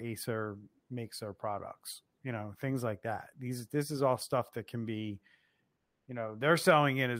Acer makes their products? You know, things like that. These, this is all stuff that can be you know they're selling it as